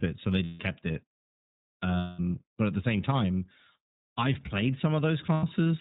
it. So they kept it. Um, but at the same time, I've played some of those classes